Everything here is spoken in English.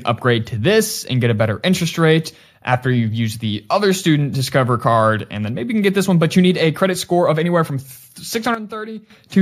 upgrade to this and get a better interest rate after you've used the other student discover card. And then maybe you can get this one, but you need a credit score of anywhere from 630 to